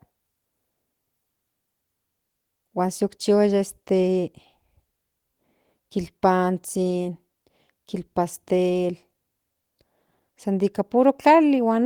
huan sek okchihuaya okse de kilpanzhin de pastel nika puro tlali huan